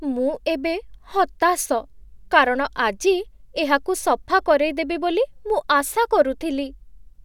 ମୁଁ ଏବେ ହତାଶ, କାରଣ ଆଜି ଏହାକୁ ସଫା କରେଇଦେବି ବୋଲି ମୁଁ ଆଶା କରୁଥିଲି।